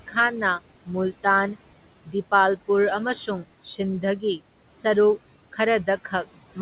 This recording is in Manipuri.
ꯈꯥꯟꯅ ꯃꯨꯜꯇꯥꯟ, ꯗꯤꯄꯥꯜꯄꯨꯔ ꯑꯃꯁꯨꯡ ꯁꯤꯟꯙꯒꯤ ꯁꯔꯨꯛ ꯈꯔꯗꯈꯛ